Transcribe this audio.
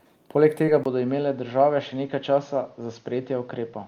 Poleg tega bodo imele države še nekaj časa za sprejetje ukrepov.